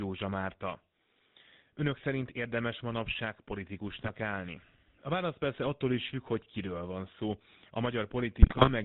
Józsa Márta. Önök szerint érdemes manapság politikusnak állni? A válasz persze attól is függ, hogy kiről van szó. A magyar politika, meg